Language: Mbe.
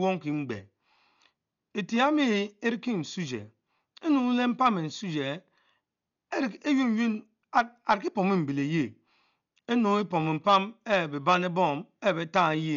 Wanke que mabe. Eteh yami erieki nsujen enu le mpam E-nsujen ariek, Pomu mbele Meh Eur fpomu mpam elih bie bane bomo ehh beh tak the